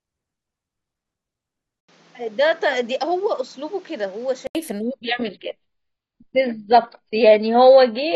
ده ت- دي هو اسلوبه كده هو شايف ان هو بيعمل كده بالظبط يعني هو جه